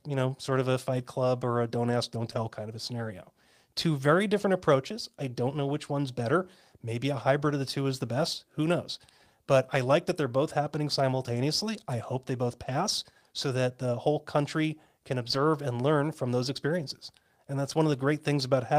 you know, sort of a fight club or a don't ask, don't tell kind of a scenario. Two very different approaches. I don't know which one's better. Maybe a hybrid of the two is the best. Who knows? But I like that they're both happening simultaneously. I hope they both pass so that the whole country can observe and learn from those experiences. And that's one of the great things about